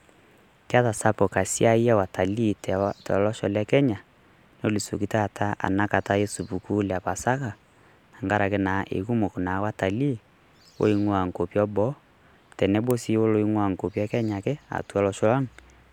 Ketasapuka siaai e watalaii te telosho le Kenya. Nolusoki taata enakataa e siku kuu le pasaka tanga'ari naa ekumook naa watalii oewua kwaapi eboo teneboo si loewua nkwapi e Kenya ake atua loosho lang'